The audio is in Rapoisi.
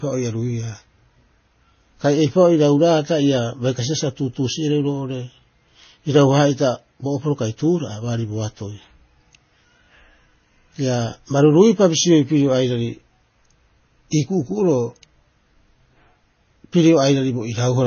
a ruiia kai eipa'oo irau raata ia bai kasibaa sa o tuutuusi'ereu roo'ore ira- haa'ita, bo oporo kai tuura'a baarii boatoi. Ia baruruiupa bisioi pirio airari ii ku'uku'uroo pirio airari bo irahara